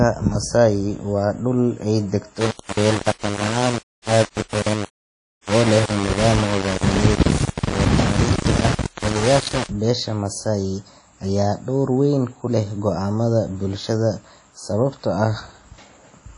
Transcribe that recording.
Masai waa dul ey dagto bel daqan ahaan as uxiran oo leh nidaam hogaamined oo tariiqi ah. Odayaasha besha Masai aya door weyn kuleh goaamada bulshada sawabto ah